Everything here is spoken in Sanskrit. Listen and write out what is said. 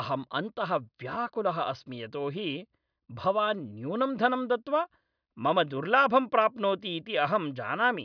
अहं अन्तः व्याकुलः अस्मि यतोहि भवान् न्यूनं धनं दत्त्वा मम दुर्लाभं प्राप्नोति इति अहं जानामि।